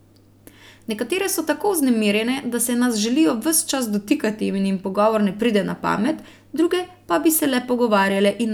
Nekatere so tako vznemirjene, da se nas želijo ves čas dotikati in jim pogovor ne pride na pamet, druge pa bi se le pogovarjale in